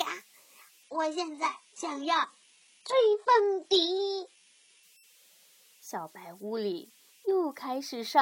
嘎！”我现在想要吹风笛。小白屋里又开始上